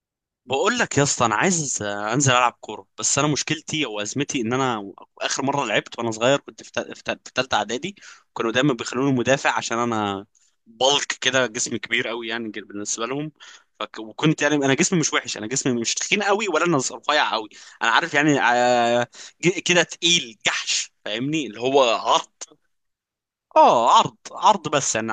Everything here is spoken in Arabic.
بقول لك يا اسطى انا عايز آه، انزل العب كوره بس انا مشكلتي او ازمتي ان انا اخر مره لعبت وانا صغير كنت في تل- في تل- في تالتة اعدادي كانوا دايما بيخلوني مدافع عشان انا بلك كده جسمي كبير قوي يعني جد- بالنسبه لهم فك... وكنت يعني انا جسمي مش وحش انا جسمي مش تخين قوي ولا انا رفيع قوي انا عارف يعني آه، ج- كده تقيل جحش فاهمني اللي هو عرض اه عرض عرض بس انا